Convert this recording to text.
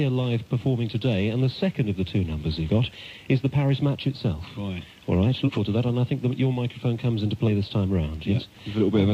here live performing today, and the second of the two numbers got is the Paris match itself. Right. All right, forward to that, and I think that your microphone comes into play this time around. Yes, a little bit of